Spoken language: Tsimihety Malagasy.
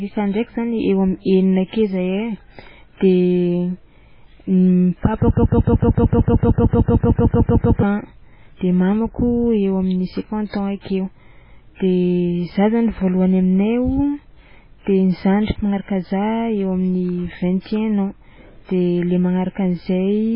aka ndraiky zany eo am'enina ake zahay ai de ny papako ans de mamako eo amin'ny cinquante ans akeo de za zany voalohany aminay o de ny zandriky magnaraka za eo amin'ny vingt et un ans de magnaraka an'zay